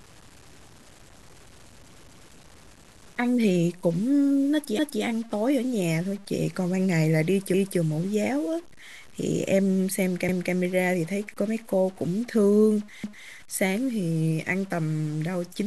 Ăn thì cũng nó chỉ ăn tối ở nhà thôi chị còn ban ngày là đi trường mẫu giáo á thì em xem camera thì thấy có mấy cô cũng thương sáng thì ăn tầm đâu